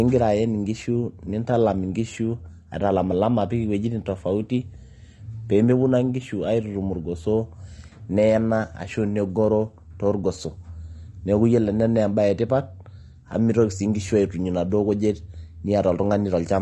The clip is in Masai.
ingira ayen inkishu nintalam inkishu aitalamilam apik iwuejitin tofauti pee meponu ake inkishu aitutum irgoso neena ashu negoro toorgoso neeku yiolo ena naa embaye etipat amu mitoki sii inkishu aituny inaduo kujit niata tolchamba.